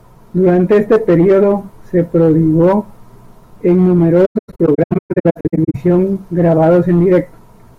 Durante este período, se prodigó en numerosos programas de la televisión grabados en directo.